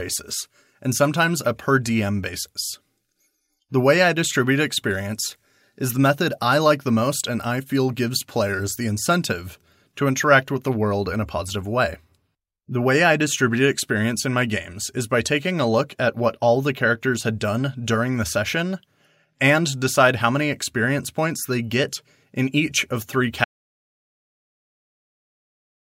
basis and sometimes a per DM basis. The way I distribute experience is the method I like the most and I feel gives players the incentive to interact with the world in a positive way. The way I distribute experience in my games is by taking a look at what all the characters had done during the session and decide how many experience points they get in each of three